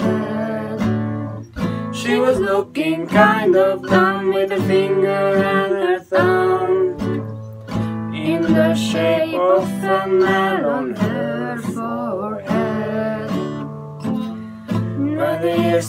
shed. She was looking kind of dumb with her finger and her thumb in the shape of a man on her forehead. When the years